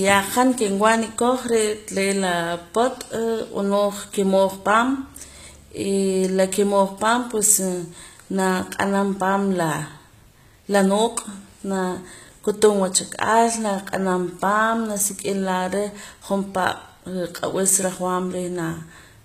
han ke nwaa nikoj re' la po't b'onooj kemooj paam y la kemooj paam pues naq'anam paam la nooq' nakutuk wachak'al naq'anam paam nasik'im lado reh jompa' q'ab'is rajaam reh